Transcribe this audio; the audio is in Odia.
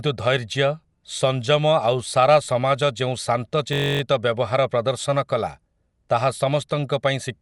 ଧୈର୍ଯ୍ୟ, ସଂଯମ ଆଉ ସାରା ସମାଜ ଯେଉଁ ଶାନ୍ତଚିତ ବ୍ୟବହାର ପ୍ରଦର୍ଶନ କଲା ତାହା ସମସ୍ତଙ୍କ ପାଇଁ